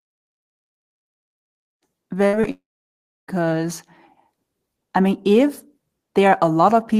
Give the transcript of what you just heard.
and I think it's very because, I mean, if there are a lot of